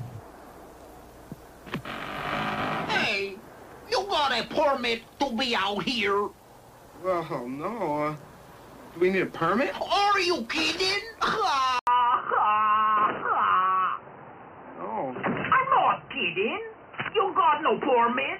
Hey, you got a permit to be out here? Well, no. Uh, do we need a permit? Are you kidding? No poor permit.